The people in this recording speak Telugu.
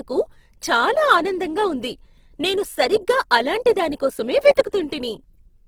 చాలా ఆనందంగా ఉంది. నేను సరిగ్గా అలాంటి దాని కోసమే వెతుకుతుంటిని.